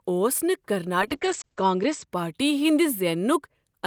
اوس نہٕ کرناٹکس کانگریس پارٹی ہنٛد زیننُک